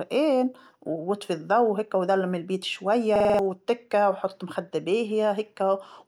قرآن وط- طفي الضو هاكا وظلم البيت شويه وتكى وحط مخده باهيه هكا